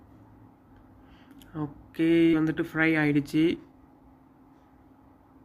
okay வந்துட்டு fry ஆயிடுச்சு